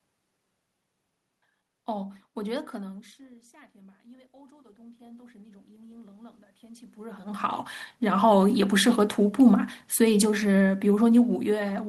哦，我觉得可能是夏天吧，因为欧洲的冬天都是那种阴阴冷冷的，天气不是很好，然后也不适合徒步嘛，所以就是比如说你五月